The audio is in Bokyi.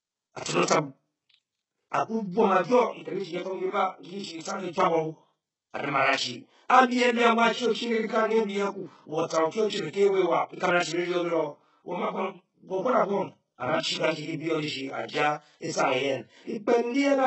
a-cit o-cim a'ku bwom ajuo keket kyi-chi kyifum kyibáá nkyi-kyi-chi kyi-chwap-o a'dim a'da-chi. a' byi eyem nbyi ke dikan ke byi a'ku wo-oshe-oshe byika eiwa-e'wa. byika byi da-chi byi kyi-o birōō. wo bwat. a'bw'om a'da-chi kan-kyi. kyi-by-o dyishiba-ja e-sang ēyēn dyikpen ndyi